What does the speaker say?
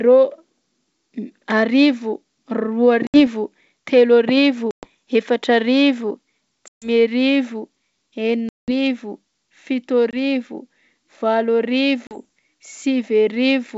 arivo, roa arivo, telo arivo, efatra arivo, arivo, enina arivo, fito arivo, valo arivo, sivy arivo,